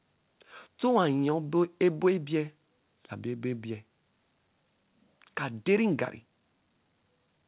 Sɔ owa ya ebo ebie, labi ebo ebie, ka deri ngari,